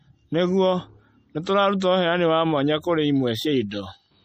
Nĩguo, nĩ tũraruta ũheani wa mwanya kũrĩ imwe cia indo,